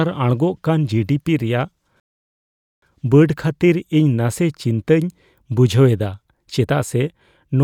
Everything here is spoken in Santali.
ᱟᱬᱜᱳᱜ ᱠᱟᱱ ᱡᱤᱹᱰᱤᱹᱯᱤ ᱨᱮᱭᱟᱜ ᱵᱟᱹᱰ ᱠᱷᱟᱹᱛᱤᱨ ᱤᱧ ᱱᱟᱥᱮ ᱪᱤᱱᱛᱟᱹᱧ ᱵᱩᱡᱷᱟᱹᱣ ᱮᱫᱟ ᱪᱮᱫᱟᱜ ᱥᱮ